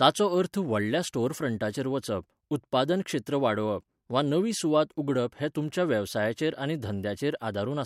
ताचो अर्थ व्हडल्या स्टोरफ्रंटाचेर वचप, उत्पादन क्षेत्र वाडोवप, वा नवी सुवात उगडप हें तुमच्या वेवसायाचेर आनी ध्येयांचेर आदारून